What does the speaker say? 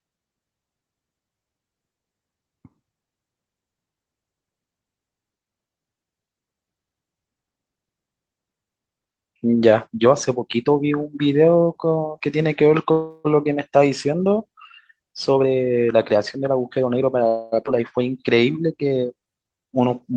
Mm, Ya, yo hace poquito vi un video co- que tiene que ver con lo que me está diciendo sobre la creación del agujero negro para la película y fue increíble que uno- un